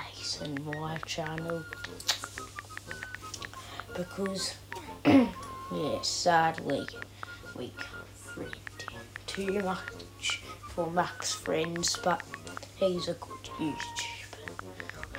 Place and my channel because yeah, sadly we can't friend him too much for Mac's friends, but he's a good YouTuber.